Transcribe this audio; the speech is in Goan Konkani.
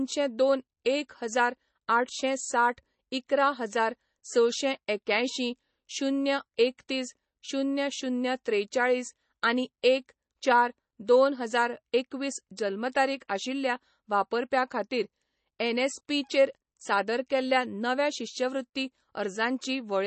दोनशें दोन एक हजार आठशें साठ इकरा हजार सशें एक्यांयशीं शुन्य एकतीस शुन्य शुन्य त्रेचाळीस आनी एक, चार, दोन हजार एकवीस जल्म तारीख आशिल्ल्या वापरप्या खातीर एनएसपी चेर सादर केल्ल्या नव्या शिश्यवृत्ती अर्जांची